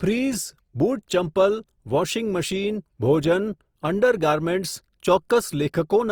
fridge, બૂટ ચંપલ, washing machine, ભોજન, અંડર ગારમેન્ટ્સ, ચોક્કસ લેખકોનાં